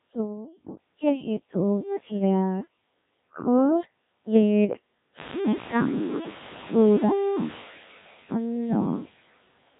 चो मुख्य हेतू म्हुटल्यार खार ब्लेडे नेतां घूवडांव आन्न